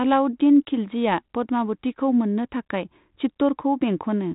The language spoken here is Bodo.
अलाउद्दिन खिलजिआ पद्मावतिखौ मोननो थाखाय चित्तौड़खौ बेंख'नो।